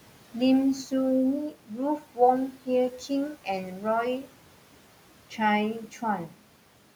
Lim Soo Ngee Ruth Wong Hie King and Loy Chye Chuan